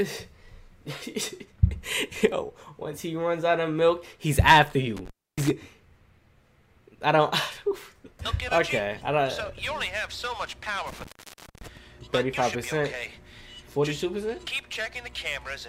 Yo, once he runs out of milk, he's after you. I don't. okay, you. I don't. So you only have so much power Thirty-five percent. Forty-two percent. Keep checking the cameras